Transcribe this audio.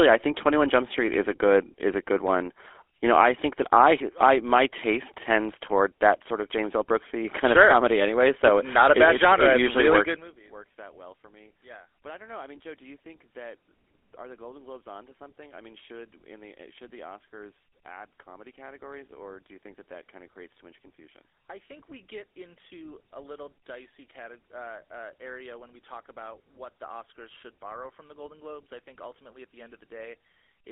I think Twenty One Jump Street is a good is a good one you know, I think that I, I, my taste tends toward that sort of James L. Brooksy kind sure. of comedy, anyway. So it's not a bad it, genre. It's it usually really work, good movies. Works out well for me. Yeah, but I don't know. I mean, Joe, do you think that are the Golden Globes onto something? I mean, should in the should the Oscars add comedy categories, or do you think that that kind of creates too much confusion? I think we get into a little dicey category uh, uh, area when we talk about what the Oscars should borrow from the Golden Globes. I think ultimately, at the end of the day,